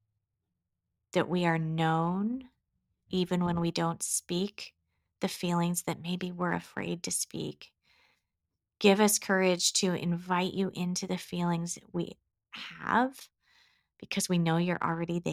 that we are known even when we don't speak the feelings that maybe we're afraid to speak. Give us courage to invite you into the feelings we have because we know you're already